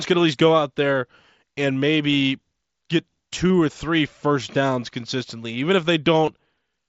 could at least go out there and maybe get two or three first downs consistently, even if they don't